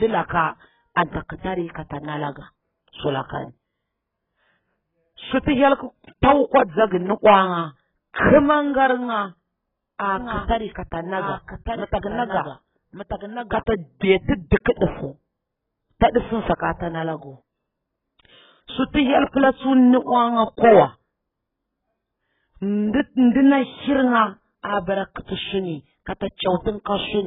ndalaka anta ƙata ri kata nala ga, sulakani, sutu hyel ƙa tau kwa ngaga ndi pwa nga kamargaranga aka tari kata na ga, mataƙa na ga ka ta betu dak ɗufu ta ɗi san sakata ta na ga wa, sutu hyel pala tsu wa nbwa nga kwa wa ndana hir a a bara kata suni ka ta chau ta nga ka suni